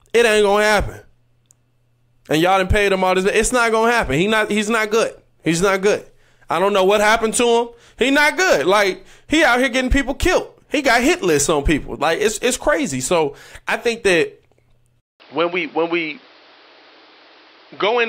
It ain't gonna happen and y'all didn't pay him all this. It's not gonna happen. He not he's not good. He's not good. I don't know what happened to him. He not good. Like he out here getting people killed. He got hit lists on people. Like it's it's crazy. So I think that when we when we go into